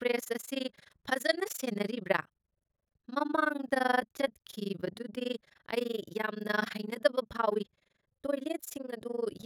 Express ꯑꯁꯤ ꯐꯖꯅ ꯁꯦꯟꯅꯔꯤꯕ꯭ꯔꯥ? ꯃꯃꯥꯡꯗ ꯆꯠꯈꯤꯕꯗꯨꯗꯤ ꯑꯩ ꯌꯥꯝꯅ ꯍꯩꯅꯗꯕ ꯐꯥꯎꯢ ꯫ ꯇꯣꯏꯂꯦꯠꯁꯤꯡ ꯑꯗꯨ